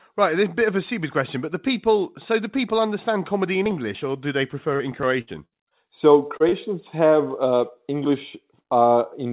Right, a bit of a stupid question, but the people so the people understand comedy in English, or do they prefer it in Croatian? So Croatians have uh, English uh, in